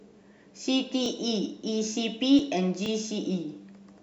C T E E C P and G C E